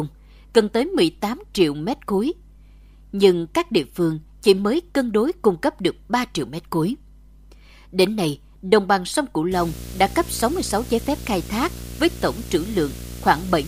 cần tới 18 triệu mét khối. Nhưng các địa phương chỉ mới cân đối cung cấp được 3 triệu mét khối. Đến nay, đồng bằng sông Cửu Long đã cấp 66 giấy phép khai thác với tổng trữ lượng khoảng